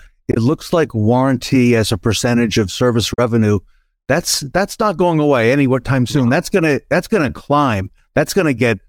it looks like warranty as a percentage of service revenue that's that's not going away anywhere time soon. That's gonna that's gonna climb. That's gonna get